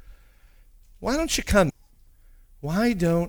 Why Don't You Come Why don't